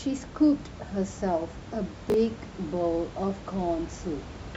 she scooped herself a big bowl of corn soup